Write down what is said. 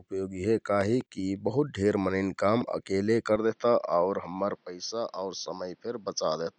उपयोगि हे काहिककि बहुत ढेर मनैंन काम अकेले करदेहता आउर हम्मर पैंसा आउर समय फेर बचा देहता